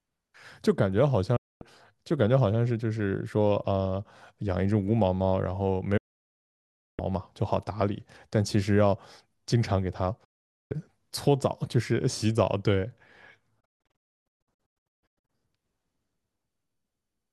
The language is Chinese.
就感觉好像就感觉好像是，就是说，呃，养一只无毛猫，然后没毛嘛，就好打理。但其实要经常给它搓澡，就是洗澡。对，